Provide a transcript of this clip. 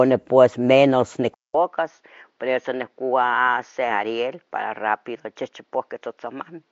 quenicpouas menos nicpuacas, por eso niccua ace, ariel para rápido chihchipa tzotzomahmeh